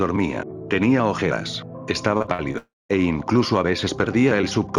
dormía, tenía ojeras, estaba pálido, e incluso a veces perdía el